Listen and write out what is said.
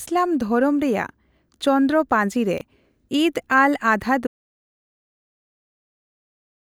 ᱤᱥᱞᱟᱢ ᱫᱷᱚᱨᱚᱢ ᱨᱮᱭᱟᱜ ᱪᱚᱱᱫᱨᱚ ᱯᱟ:ᱡᱤᱨᱮ, ᱤᱫ ᱟᱞᱼᱟᱫᱷᱟ ᱫᱷᱩ